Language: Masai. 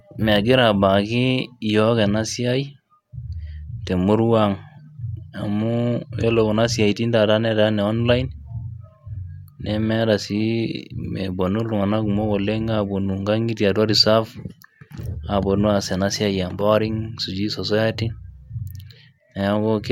megira aabaiki iyiook ena siai temurua ang' iyiolo Kuna siatin taata netaa ine online nemeeta sii iltunganak kumok oleng aapuonu, inkagitie atua reserve aapuonu aas ena siai e empowering neeku